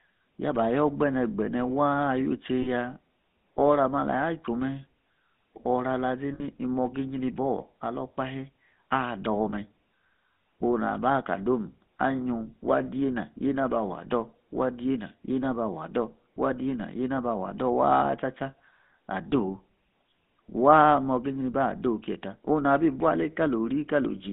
yaba yor gbenye. gbenye aluteiya ora'ame alwajume oru ala'ȝinyi imoga nyribior alou okpahe adja dor-me onu wa waa ka domm'annium adiena. yeina abawu adour. wa diyena yena aba wu adout wa diyena yena a'abawu adout waa tsa. tsa waa moga ibar ado kie ta ori kali ogii